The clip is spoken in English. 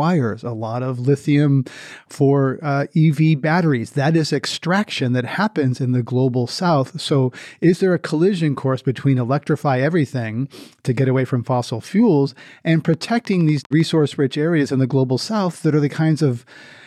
wires, a lot of lithium for uh, EV batteries. That is extraction that happens in the global south. So, is there a collision course between electrify everything to get away from fossil fuels and protecting these resource rich areas in the global south that are the kinds of